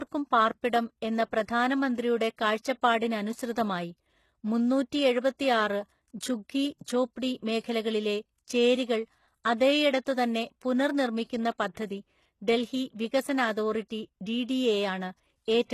പാർപ്പിടം എന്ന പ്രധാനമന്ത്രിയുടെ കാഴ്ചപ്പാടിനനുസൃതമായി, മുന്നൂറ്റിഎഴുപത്താറ് ഝുഗ്ഗി ഝോപ്ഡി മേഖലകളിലെ ചേരികൾ അതേയിടത്തുതന്നെ പുനർനിർമിക്കുന്ന പദ്ധതി ഡൽഹി വികസനഅതോറിറ്റി ഡിഡിഎ യാണ്